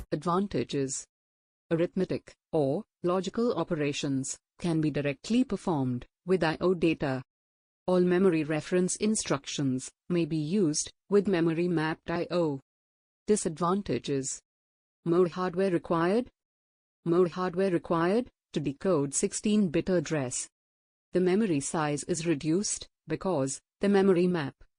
Advantages Arithmetic, or logical operations, can be directly performed with I.O. data. All memory reference instructions may be used with memory mapped I.O. Disadvantages More hardware required to decode 16 bit address the memory size is reduced, because, the memory map,